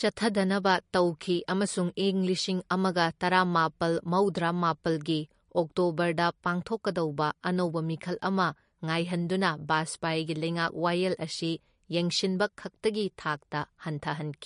ꯆꯠꯊꯗꯅꯕ ꯇꯧꯈꯤ ꯑꯃꯁꯨꯡ ꯢꯪ ꯂꯤꯁꯤꯡ ꯑꯃꯒ ꯇꯔꯥꯃꯥꯄꯜ ꯃꯧꯗ꯭ꯔꯥꯃꯥꯄꯜ ꯒꯤ ꯑꯣꯛꯇꯣꯕꯔꯗ ꯄꯥꯡꯊꯣꯛꯀꯗꯧꯕ ꯑꯅꯧꯕ ꯃꯤꯈꯜ ꯑꯃ ꯉꯥꯏꯍꯟꯗꯨꯅ ꯕꯥꯖꯄꯥꯢꯒꯤ ꯂꯩꯉꯥꯛ ꯋꯥꯌꯦꯜ ꯑꯁꯤ ꯌꯦꯡꯁꯤꯟꯕ ꯈꯛꯇꯒꯤ ꯊꯥꯛꯇ ꯍꯟꯊꯍꯟꯈꯤ꯫